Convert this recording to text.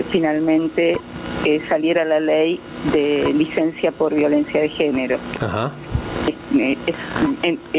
finalmente eh, saliera la ley de licencia por violencia de género en, eh,